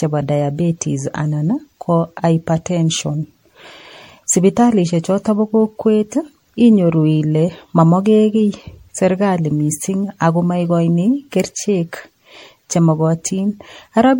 chebo diabetis anan ko hypertension. Sipitalishek chotok bo kokwet inyoru ile mamogekiy serkali mising ako maigoini kerichek chemokotin. Ara